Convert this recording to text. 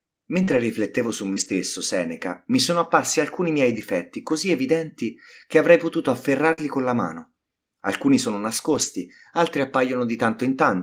Mentre riflettevo su me stesso, Seneca, mi sono apparsi alcuni miei difetti così evidenti che avrei potuto afferrarli con la mano. Alcuni sono nascosti, altri appaiono di tanto in tanto,